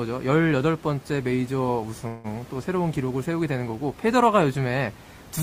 거죠. 18번째 메이저 우승, 또 새로운 기록을 세우게 되는 거고, 페더러가 요즘에 두